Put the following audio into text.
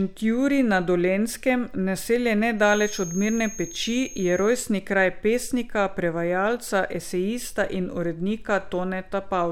Šentjurij na Dolenjskem, naselje nedaleč od Mirne peči, je rojstni kraj pesnika, prevajalca, esejista in urednika Toneta